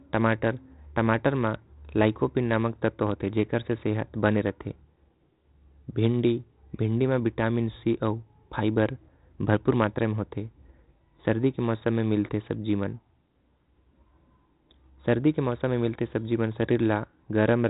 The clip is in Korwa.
टमाटर टमाटर म लाइकोपिन नामक तत्व होते। जेकर ले सेहत बने रहते भिंडी भिंडी में विटाइम सी आऊ। फाइबर भरपूर मात्रा में होते सर्दी के मौसम में मिलते। ए सब्जी मन सर्दी के मौसम म मिलते ए सब्जी मन शरीर ल गर्म